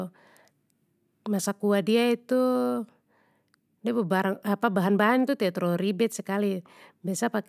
masak kuah dia itu, de pu barang bahan bahan tu tida terlalu ribet sekali, biasa